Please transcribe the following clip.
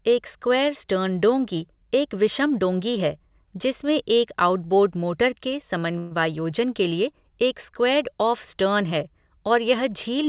एक square stern डोंगी एक विषम डोंगी है जिसमें एक आउटबोर्ड मोटर के समन्वायोजन के लिए एक स्क्वेयर्ड ऑफ़ स्टर्न है, और यह झील